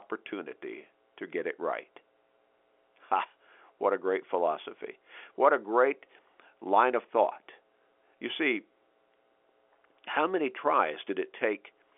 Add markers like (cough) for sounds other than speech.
opportunity to get it right. (laughs) Ha! What a great philosophy. What a great line of thought. You see, how many tries did it take